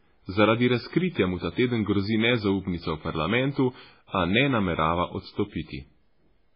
Zaradi razkritja mu ta teden grozi nezaupnica v parlamentu, a ne namerava odstopiti.